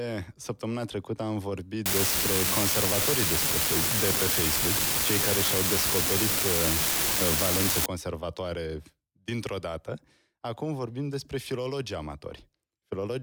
săptămâna trecută am vorbit despre conservatorii despre fe- de pe Facebook, cei care și-au descoperit uh, valențe conservatoare dintr-o dată, acum vorbim despre filologii amatori filologi